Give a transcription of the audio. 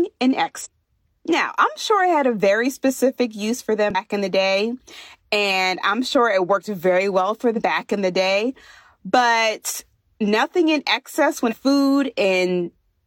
in excess. Now, I'm sure it had a very specific use for them back in the day, and I'm sure it worked very well for back in the day, but nothing in excess when food in